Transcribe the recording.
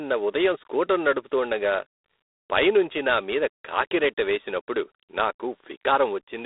నిన్న ఉదయం స్కూటర్ నడుపుతుండగా పైనుంచి నా మీద కాకిరెట్ట వేసినప్పుడు నాకు వికారం వచ్చింది.